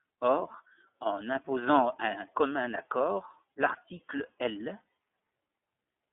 Or, en imposant un commun accord, l’article L.